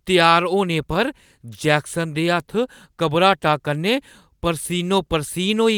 त्यार होने पर जैक्सन दे हत्थ घबराटा कन्नै परसीनो-परसीन होई